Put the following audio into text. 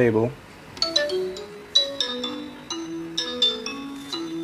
table.